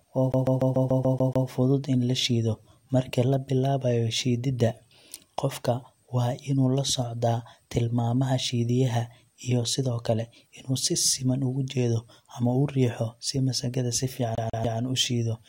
oo fudud in la shiido. Marka la bilaabayo shiidida, qofka waa inuu la socdaa tilmaamaha shiidiyeha, iyo sidoo kale inuu si siman ugu jeedo ama u riixo si masaggada si fiican u shiiddo.